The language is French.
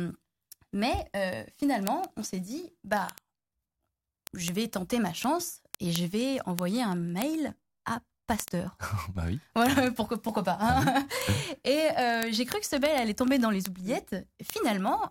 finalement, on s'est dit, bah, je vais tenter ma chance et je vais envoyer un mail Pasteur. Oh, bah oui. Voilà, pourquoi, pourquoi pas. Hein. Ah Et euh, j'ai cru que ce bel allait tomber dans les oubliettes. Finalement,